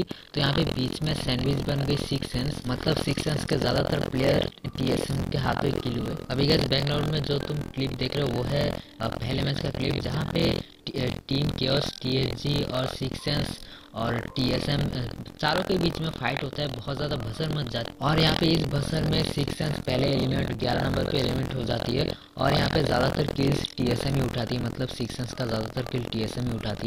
तो यहाँ पे बीच में सैंडविच बन गई सिक्स सेंस मतलब सिक्स सेंस के ज़्यादातर प्लेयर टीएसएम के हाथों ही किल हुए अभी गैस बैकग्राउंड में जो तुम क्लिप देख रहे हो वो है पहले मैच का क्लिप जहाँ पे टीम केयर्स टी और सिक्स सेंस और टी चारों के बीच में फाइट होता है बहुत ज़्यादा भसर मच जाती है और यहाँ पे इस भसर में सिक्स सेंस पहले एलिमेंट ग्यारह नंबर पे एलिमेंट हो जाती है और यहाँ पे ज़्यादातर किल्स टी ही उठाती है मतलब सिक्स सेंस का ज़्यादातर किल टी ही उठाती